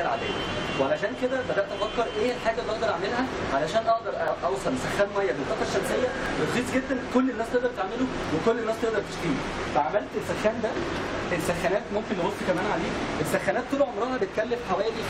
العاديه وعلشان كده بدات افكر ايه الحاجه اللي اقدر اعملها علشان اقدر اوصل سخان ميه بالطاقه الشمسيه رخيص جدا كل الناس تقدر تعمله وكل الناس تقدر تشتريه فعملت السخان ده السخانات ممكن نبص كمان عليه السخانات طول عمرها بتكلف حوالي